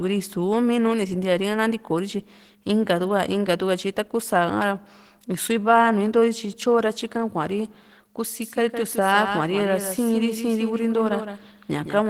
nii sunumi ni sintiari ha nantiko ri tyi inka tuka inka ka tuku ka tyi taku sáa ha ra isuu iva nu intori tyi tyo ta tyika kua´ri kusika ri tiun sa kua´ri ra sii sii ri Kuri ntoora ñaka